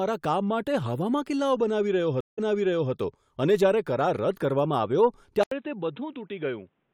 મારા કામ માટે હવામાં કિલ્લાઓ બનાવી રહ્યો હતો અને જ્યારે કરાર રદ કરવામાં આવ્યો, ત્યારે તે બધું તૂટી ગયું.